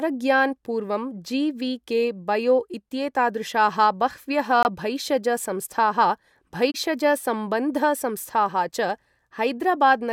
यारग्यान् पूर्वं GVK Bio इत्येतादृशाः बह्व्यः भैषज संस्थाः भैषजसम्बन्ध संस्थाः च हैदराबाद्